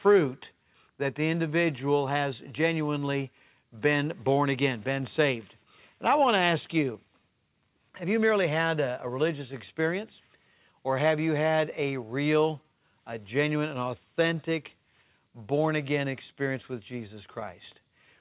fruit that the individual has genuinely been born again, been saved. And I want to ask you have you merely had a, a religious experience? Or have you had a real, a genuine, and authentic born again experience with Jesus Christ?